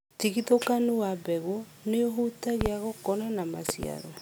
ũtigithũkanu wa mbegu nĩũhutagia gũkũra na maciaro.